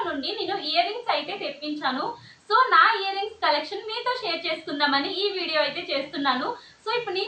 నుండి నేను year rings అయితే తెప్పించాను సో నా ఇయర్ కలెక్షన్ మీతో షేర్ చేసుకుందామని ఈ వీడియో అయితే చేస్తున్నాను సో ఇప్పుడు నేను